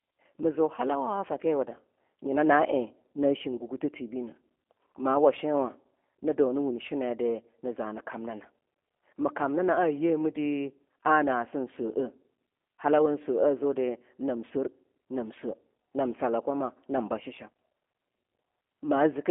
mi zu halauyawa fakiwuda yina eing na shin gugutatibine, ma washinwa ni dau ni wun shinneda nizeni kamna na' mii kamni naada a yemide ahna sen swo eh hala wan swoa eah zuda nan swor nam swo, nam sallah kwamna nam ba shehsan ma